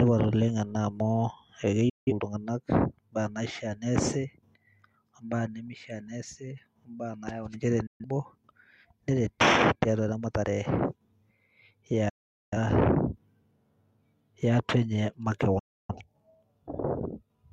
tipat ena oleng' amu keyolou iltung'anak imbaa naishaa neasi, mbaa nemishaa neasi, mbaa nayau ninje tenebo, neret tiatua eramatare e e ate nye makeon.